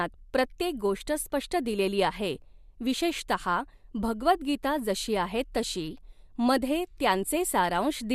प्रत्येक गोष्ट स्पष्ट दिलेली आहे, विशेषतहा भगवद्गीता जशी आहे तशी, मधे त्यांचे सारांश